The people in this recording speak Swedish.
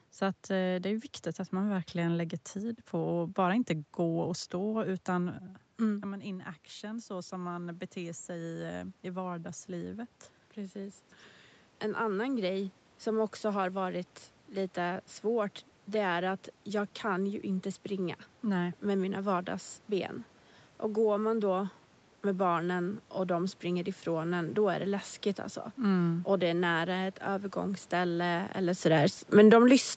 Så att eh, det är viktigt att man verkligen lägger tid på att bara inte gå och stå utan mm. ja, in action så som man beter sig i, eh, i vardagslivet. Precis. En annan grej som också har varit lite svårt det är att jag kan ju inte springa Nej. med mina vardagsben. Och går man då med barnen och de springer ifrån en, då är det läskigt alltså. Mm. Och det är nära ett övergångsställe eller sådär. Men de lyssnar